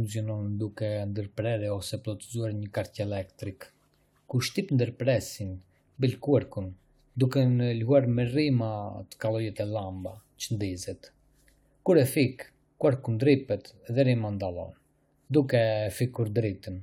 funksionon duke ndërprerë ose plotësuar një qark elektrik. Kur shtyp ndërprerësin, mbyll qarkun, duke lejuar që rryma të kalojë te llamba, që ndizet. Kur e fik, qarku ndërpritet dhe rryma ndalon, duke fikur dritën.